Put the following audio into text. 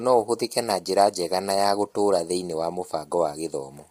no ũhũthĩke na njĩra njega na ya gũtũũra thĩinĩ wa mũbango wa gĩthomo.